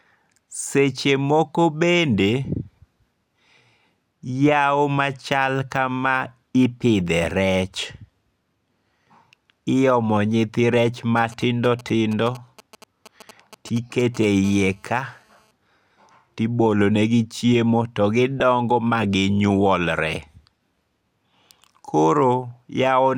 sechemoko bende yao machal kama ipithe rech , iyomo nyithi rech iyomo nyithi rech matindo tindo tikete e yie ka tibolonegi chiemo togidongo' maginyuolre, koroo yawoni